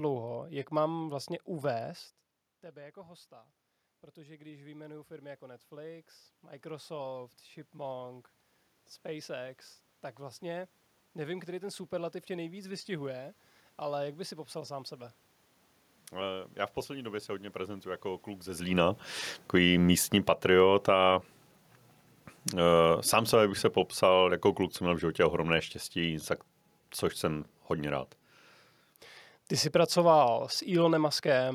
dlouho, jak mám vlastně uvést tebe jako hosta, protože když vyjmenuju firmy jako Netflix, Microsoft, Shipmonk, SpaceX, tak vlastně nevím, který ten superlativ tě nejvíc vystihuje, ale jak by si popsal sám sebe? Eh, já v poslední době se hodně prezentuji jako kluk ze Zlína, takový místní patriot a eh, sám sebe bych se popsal jako kluk, co měl v životě ohromné štěstí, což jsem hodně rád. Ty jsi pracoval s Elonem Muskem